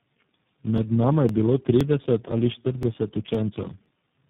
Med nama je bilo trideset ali štirideset učencev.